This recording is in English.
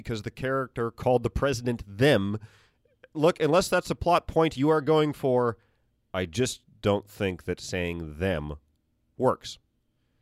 because the character called the president them. Look, unless that's a plot point you are going for, I just don't think that saying them works.